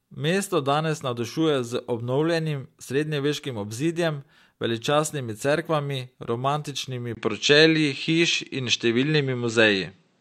Mesto danes navdušuje z obnovljenim srednjeveškim obzidjem, veličastnimi cerkvami, romantičnimi pročelji hiš in številnimi muzeji.